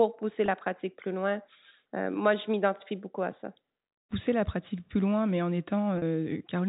pousser la pratique plus loin. Euh, moi, je m'identifie beaucoup à ça. Pousser la pratique plus loin, mais en étant, euh, Caroline,